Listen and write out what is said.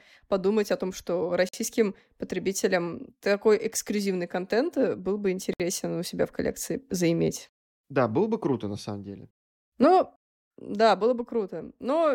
подумать о том, что российским потребителям такой эксклюзивный контент э, был бы интересен у себя в коллекции заиметь. Да, было бы круто на самом деле. Ну, да, было бы круто. Но